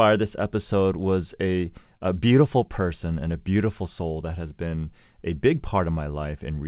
this episode was a, a beautiful person and a beautiful soul that has been a big part of my life in